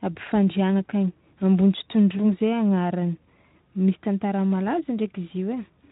à Befandriagna akagny, Ambohitsitondroina zay agnarany, misy tantara malaza ndraiky izy io ai,